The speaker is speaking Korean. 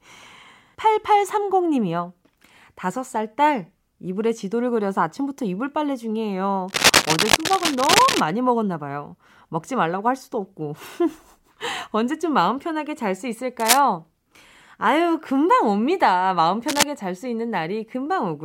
8830님이요. 다섯 살 딸, 이불에 지도를 그려서 아침부터 이불 빨래 중이에요. 어제 수박을 너무 많이 먹었나봐요. 먹지 말라고 할 수도 없고. 언제쯤 마음 편하게 잘 수 있을까요? 아유, 금방 옵니다. 마음 편하게 잘 수 있는 날이 금방